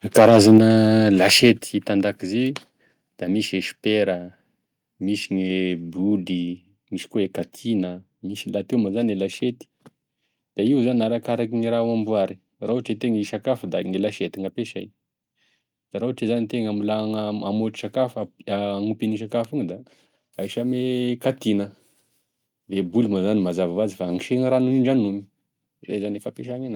Karazana lasiety hita an-dakozy da misy e sopera, misy gne boly, misy koa e kantina, misy lahateo e lasety, da io zany arakarakarigne raha amboary, raha ohatra integna hisakafo da gny lasety gn'ampesay raha ohatra zany integna mbola hign- hamboatry sakafo ,raha ohatra agnopy sakafo da ahisy ame kantina, e boly moa zany mazava ho azy fa agnisegny rano hindranomy, izany zany e fampesagny